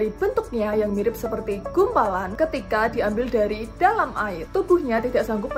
dari bentuknya yang mirip seperti gumpalan ketika diambil dari dalam air. Tubuhnya tidak tidak sanggup